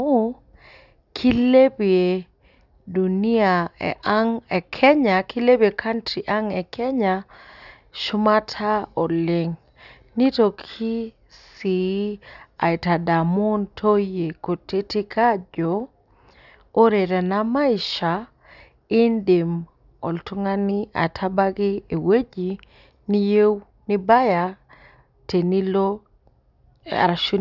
kilepie dunia elaang' e e kenya shumata oleng' nitokibsi aitadamu ntoyie kutitik ajo ore tenamaisha indim oltung'ani atabaki ewoi niyieu tenilo.